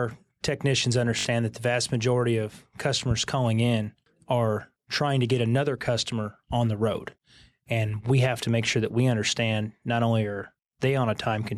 technicians understand that the vast majority of customers calling in are trying to get another customer on the road. And we have to make sure that we understand not only are they on a time